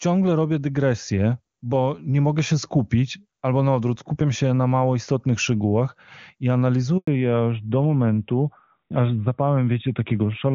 ciągle robię dygresję, bo nie mogę się skupić, albo na odwrót, skupiam się na mało istotnych szczegółach i analizuję je aż do momentu, aż z zapałem, wiecie, takiego